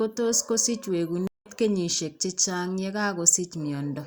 kotot kosich wekuneet kenyisiek chechang' yekakosich miondo